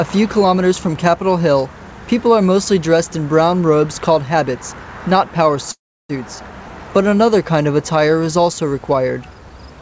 a few kilometers from Capitol Hill, people are mostly dressed in brown robes called habits, not power suits. But another kind of attire is also required.